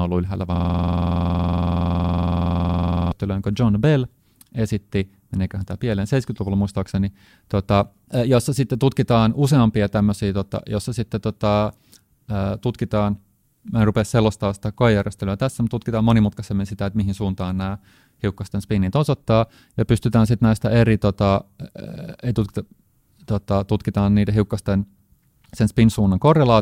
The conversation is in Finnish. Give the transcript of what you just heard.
ollut ylhäällä vai epäyhtälö, jonka John Bell esitti, meneeköhän tämä pieleen 70-luvulla muistaakseni, tota, eh, jossa sitten tutkitaan useampia tämmöisiä, tota, jossa sitten tota, eh, tutkitaan, mä en rupea selostaa sitä koejärjestelyä tässä, mutta tutkitaan monimutkaisemmin sitä, että mihin suuntaan nämä hiukkasten spinnit osoittaa, ja pystytään sitten näistä eri, tota, eh, ei tutkita, tota, tutkitaan niiden hiukkasten sen spin-suunnan korrelaatioita,